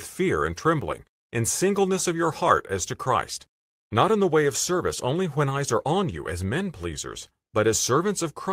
fear and trembling in singleness of your heart as to Christ, not in the way of service only when eyes are on you as men pleasers, but as servants of